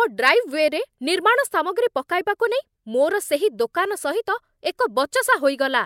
drive ୱେରେ ନିର୍ମାଣ ସାମଗ୍ରୀ ପକାଇବାକୁ ନେଇ ମୋର ସେହି ଦୋକାନ ସହିତ ଏକ ବଚସା ହୋଇଗଲା